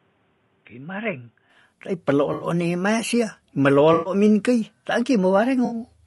kei mareng rei pelolonei mae sia melolomin kei tangki mowarengou